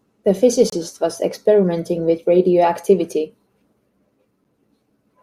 The physicist was experimenting with radioactivity.